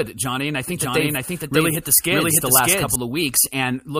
Johnny, and I think that they've really hit the skids the last couple of weeks. And